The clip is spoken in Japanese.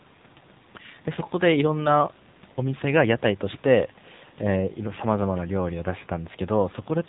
でそこでいろんなお店が屋台として、えー、いろ、様々な料理を出してたんですけど、そこで